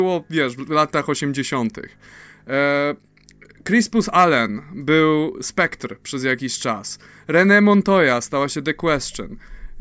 było, wiesz, w latach 80. E, Crispus Allen był Spectre przez jakiś czas. René Montoya stała się The Question.